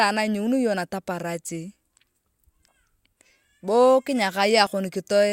na inyounio yong nataparach bo kinyaka yong akon kitoe